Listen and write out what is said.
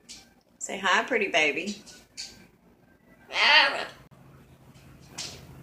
Say hi, pretty baby.